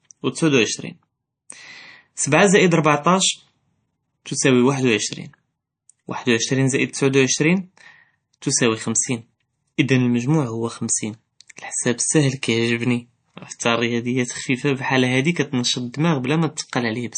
ו תסעוד או עשרים, שבעה زائد רבעטאש תסווי אחד ו עשרים, אחד ו עשרים زائد תסעוד ו עשרים תסווי חמישים אם המג'موع הוא חמישים, החשאב הסאהל קיעجبני ו חתא הריאדיות הכפיפה כחאל האדי קتنשט הדמאע בלא מה תסתכל עליו